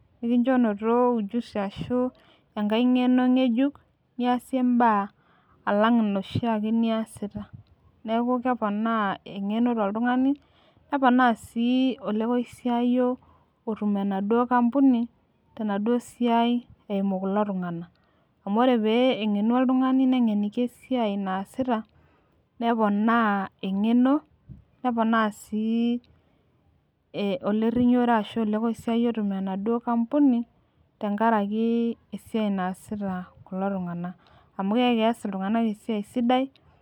nikincho inoto ujusi ashu engae ngeno ngejuk niasie imbaa alang inoshi ake niasita, niaku keponaa engeno toltungani, nepoona si olekosiayio, otum enaduo kampuni tenaduo siai eimu kulo tungana, amu ore pee engenu oltungani nengeniki esiai nasita nepona engeno nepoona si, olorinyiore ashu olokosiayio otum enaduo kampuni, tenkaraki esiai nasita kulo tunganak, amu kiaku kias iltunganak esiai sidai